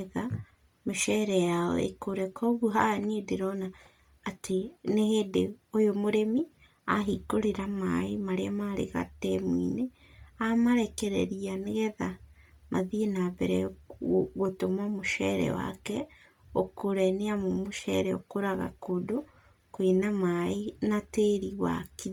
nĩgetha mĩchere yao ĩkũre, kũguo haha nĩĩ ndĩrona nĩ hĩndĩ ũyo mũrĩmĩ ahingurĩra maĩĩ marĩa marĩ gatemuinĩ amarekereria nĩgetha mathíe na mbere gũtũma mũchere wake ũkũre niamu muchere ũkũraga kwĩna maĩĩ na tĩri wa